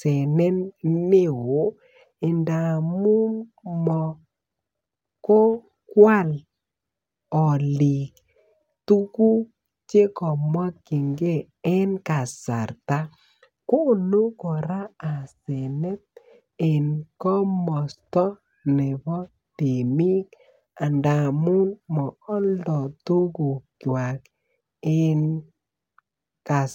asenet neoo indamun mokoi kwal olik tuguk chekemokyinkee en kasarta Koni kora asenet en komosto nebo temik amun mooldo tugukwak en